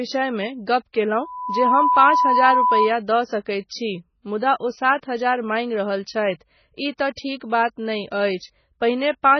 विषयमे गप कयलहुँ जे हम पाँच हजार रुपैया दऽ सकैत छी मुदा ओ सात हजार माँगि रहल छथि, ई तँ ठीक बात नहि अछि, पहिने पाँच